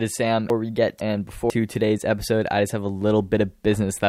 is Sam, and before we get to today's episode, I just have a little bit of business that